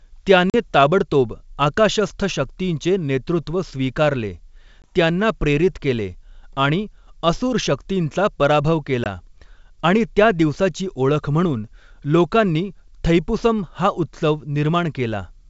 त्याने ताबडतोब आकाशस्थ शक्तींचे नेतृत्व स्वीकारले, त्यांना प्रेरित केले आणि असुर शक्तींचा पराभव केला आणि त्या दिवसाची ओळख म्हणून लोकांनी थैपुसम हा उत्सव निर्माण केला.